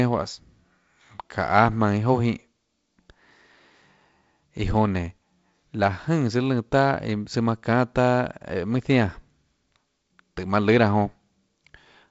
juáhãs çaã áâ jmaønã iâ jouà jínhã iã jonã nénå láh jønè tsøã lùnã taâ søã manã çánâ taâ õå mønâ ziáã tùhå manã lùâ laã jonã